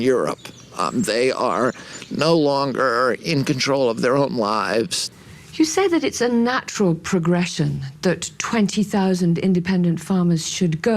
Europe. Um, they are no longer in control of their own lives. You say that it's a natural progression that 20,000 independent farmers should go.